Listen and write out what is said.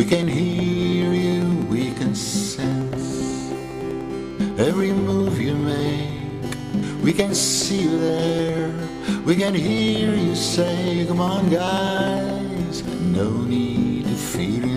can hear you, we can sense every move you make. We can see you there, we can hear you say, Come on, guys.